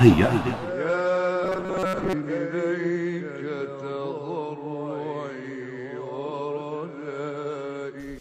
فقهية